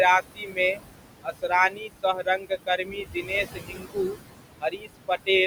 बेरासीमे, असरानी सह रङ्गकर्मी दिनेश हिंगू, हरीश पटेल